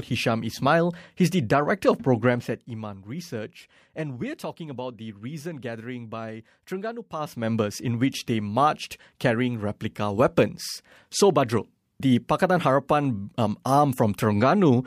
Hisham Ismail. He's the Director of Programs at Iman Research, and we're talking about the recent gathering by Terengganu PAS members in which they marched carrying replica weapons. So, Badrul, the Pakatan Harapan um, arm from Terengganu